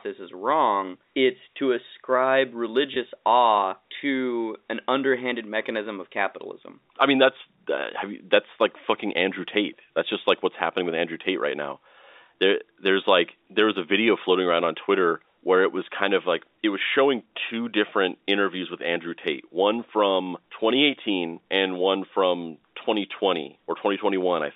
This is wrong." It's to ascribe religious awe to an underhanded mechanism of capitalism. I mean, that's uh, you, that's like fucking Andrew Tate. That's just like what's happening with Andrew Tate right now. There there's like there was a video floating around on Twitter where it was kind of like it was showing two different interviews with Andrew Tate, one from 2018 and one from 2020 or 2021, I